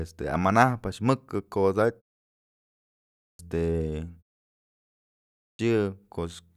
amanäjpë a'ax mëk kosatyë este yë pos